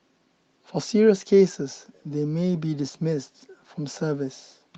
for serious cases they may be dismissed from service